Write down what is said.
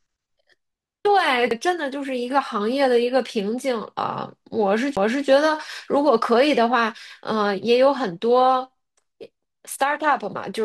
对真的就是一个行业的一个瓶颈了。我是觉得，如果可以的话，嗯、也有很多 startup 嘛，就